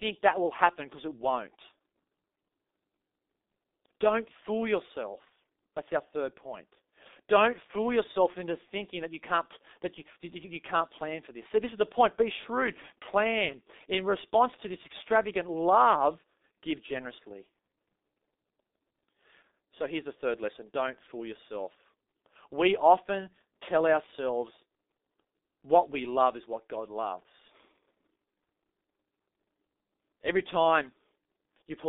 think that will happen because it won't. Don't fool yourself. That's our third point. Don't fool yourself into thinking that you can't that you, you, you, can't plan for this. So this is the point. Be shrewd, plan. In response to this extravagant love, give generously. So here's the third lesson. Don't fool yourself. We often tell ourselves what we love is what God loves. Every time you pull